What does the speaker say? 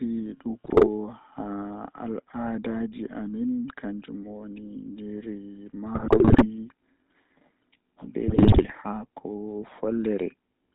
fistaago mi heban ko fistata dum nden mi fista ko jogi dum mi hoosa jei mi yidi canjaago